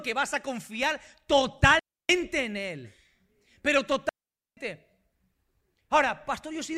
que vas a confiar totalmente en Él. Pero totalmente. Ahora, pastor, yo he sido